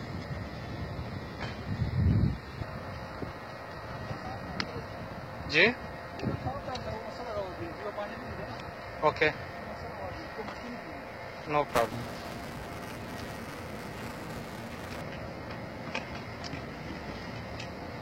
Okay. No problem.